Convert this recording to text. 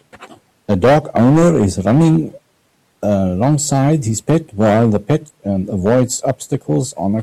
A dog owner is running along side his pet while the pet avoids obstacles on a